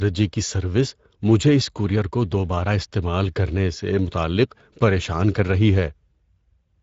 درجے کی سروس مجھے اس کورئیر کو دوبارہ استعمال کرنے سے متعلق پریشان کر رہی ہے۔